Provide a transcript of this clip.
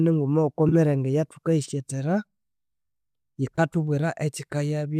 ni nguma yokomirenge eyathukayisyethera, yikathubwera ekyikayabyaho